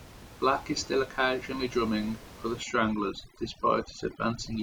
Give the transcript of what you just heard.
Black is still occasionally drumming for the Stranglers, despite his advancing